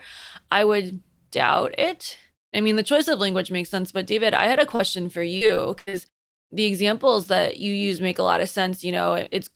I would doubt it. I mean, the choice of language makes sense, but David, I had a question for you because the examples that you use make a lot of sense. You know, it's